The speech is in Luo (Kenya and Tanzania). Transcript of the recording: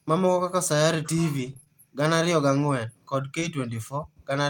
Mamoko kaka Sayare TV(2004) kod K24(2007)